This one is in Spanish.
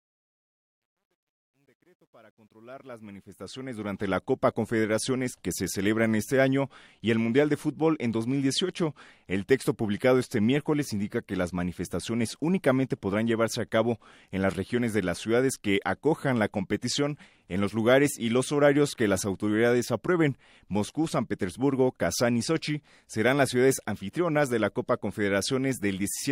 Putin firmó un, un decreto para controlar las manifestaciones durante la Copa Confederaciones que se celebran este año y el Mundial de Fútbol en 2018. El texto publicado este miércoles indica que las manifestaciones únicamente podrán llevarse a cabo en las regiones de las ciudades que acojan la competición en los lugares y los horarios que las autoridades aprueben. Moscú, San Petersburgo, Kazán y Sochi serán las ciudades anfitrionas de la Copa Confederaciones del 17